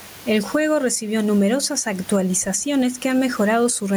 el juego recibió numerosas actualizaciones que han mejorado su